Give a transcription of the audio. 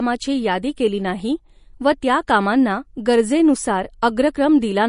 कामाची यादी केली नाही व त्या कामांना गरजेनुसार अग्रक्रम दिला